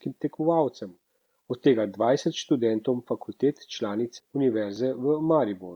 tekmovalcem, od tega dvajset študentom fakultet članic Univerze v Mariboru.